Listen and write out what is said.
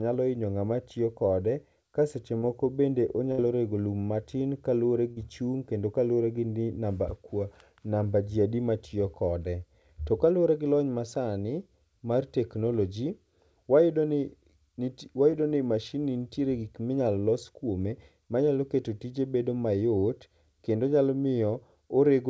nyalo hinyo ng'ama tiyo kode ka seche moko bende onyalo rego lum matin kaluwore gi chung' kendo kaluwere ni namba jia di matiyo kode. To kaluwore gi lony masani mar teknologi wayudo ni masin ni nitiere gik minyalo los kuome manyalo keto tije bedo mayot kendo nyalomiyo